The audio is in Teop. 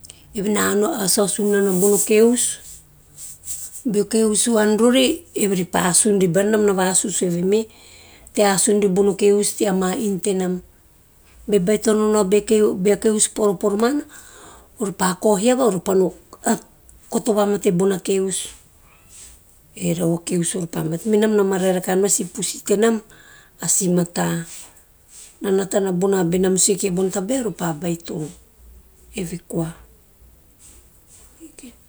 eve na ann, assiasun nana bono keusu. Beo kesu an rori evev repa an vibari enam na vasus roho eve tea asun ribono keusu teama inu tenam. Be baitono nao bea keusu poroporo mana pa kao hiavau ore pa no koto vamate bona keusu erau a keusu repa mate, me enam na mararae rakanom a si pussy tenam a si mata, na nata nina na bona, benam sue kie bona tabae ove pa beitono. Eve koa mata